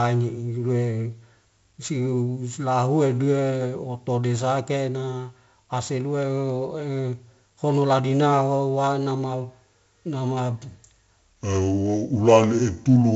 ni ilu re sius lahuwe biye otodezaekena aselua o e hono ladina o wana mau namau u ulane etulu